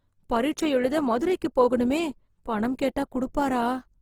பரிட்சை எழுத மதுரைக்கு போகணுமே... பணம் கேட்டா குடுப்பாரா...